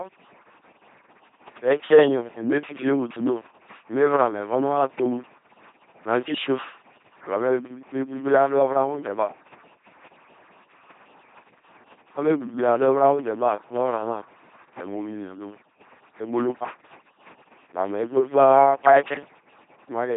ekyoy inyo enumetitienwotunow imivram evonatonwn nu angoshaf evome gburgburadu ovranudebaw okunu megburuadu ovrandebaw omavramana oyi ebolukpa bamu ekporkbaw ekpa ekeonyn emake